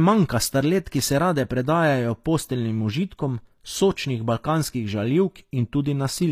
manjka starlet, ki se rade predajajo posteljnim užitkom, sočnih balkanskih žaljivk in tudi nasilja.